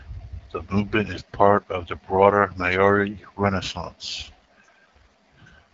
The movement is part of a broader Māori Renaissance.